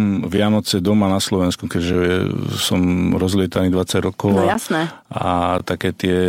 Vianoce doma na Slovensku, keďže som rozlietaný 20 rokov. No jasné. A také tie